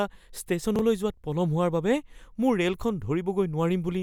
ষ্টেচনলৈ যোৱাত পলম হোৱাৰ বাবে মোৰ ৰে'লখন ধৰিবগৈ নোৱাৰিম বুলি